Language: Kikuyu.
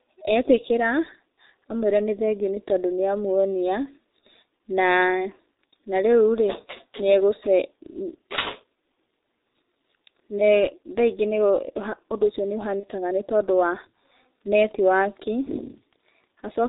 Etĩkĩra amũĩre nĩ thengiũ, nĩ tondũ nĩamuonia, na rĩu rĩ nĩegũ, thaa ingĩ ũndũ ũcio nĩũhanĩkaga nĩũndũ wa network. Acoke